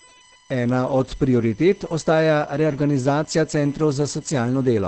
Ena od prioritet ostaja reorganizacija centrov za socialno delo.